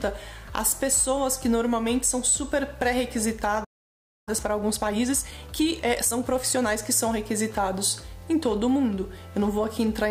as pessoas que normalmente são super pré-requisitadas para alguns países, que é, são profissionais que são requisitados em todo o mundo. Eu não vou aqui entrar